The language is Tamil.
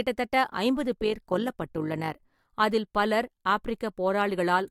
கிட்டத்தட்ட ஐம்பது பேர் கொல்லப்பட்டுள்ளனர், அதில் பலர் ஆப்பிரிக்கப் போராளிகளால்